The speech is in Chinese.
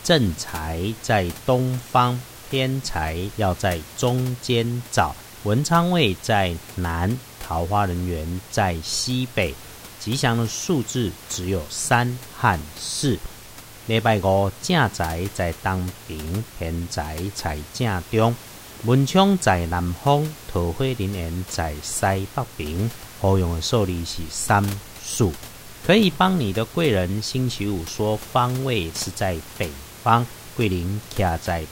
正财在东方，偏财要在中间找。文昌位在南，桃花人缘在西北。吉祥的数字只有三和四。礼拜五正宅在东边，偏宅在正中。文昌在南方，桃花人缘在西北边。好用的数字是三、数，可以帮你的贵人。星期五说方位是在北方，贵人卡在